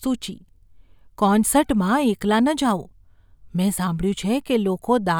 સુચી. કોન્સર્ટમાં એકલા ન જાઓ. મેં સાંભળ્યું છે કે લોકો